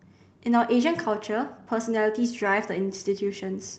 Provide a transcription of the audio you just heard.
in our Asian culture personalities drive the institutions